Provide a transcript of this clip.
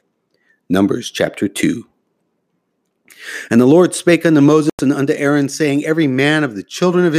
Numbers chapter 2. And the Lord spake unto Moses and unto Aaron, saying, Every man of the children of